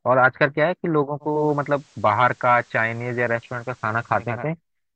और आजकल क्या है कि लोगों को मतलब बाहर का चाइनीज या रेस्टोरेंट का खाना खाते खाते